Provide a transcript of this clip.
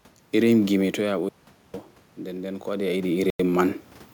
Irin gimi toy aɓuri nden nden kowaɗi ayiɗi irin man